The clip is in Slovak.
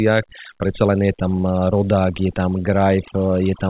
Predsa len je tam eh, Rodák, je tam Grajf, eh, je tam